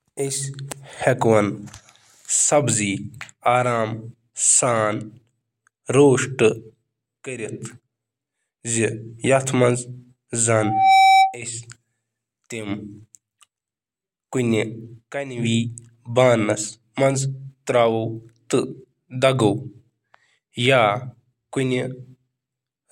وَضاحَت کٔرِو زِ تندورَس منٛز کِتھ کٔنۍ ہٮ۪کَو